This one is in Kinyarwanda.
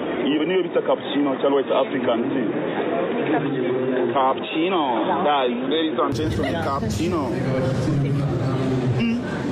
even io vita cappuccino chalwa cioè it's african tea cappuccino guys there is some change from cappuccino mm.